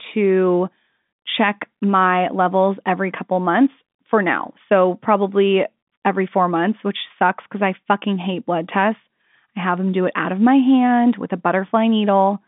to check my levels every couple months for now. So, probably every four months, which sucks because I fucking hate blood tests. I have him do it out of my hand with a butterfly needle.